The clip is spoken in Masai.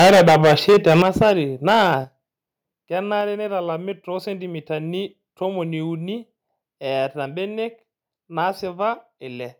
naidapashi te nasarinaa kenare neitalami too sentimitai tomoni uni eeta mbenek naasipa ile.